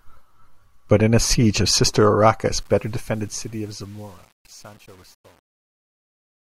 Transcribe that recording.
But in a siege of sister Urraca's better-defended city of Zamora, Sancho was stalled.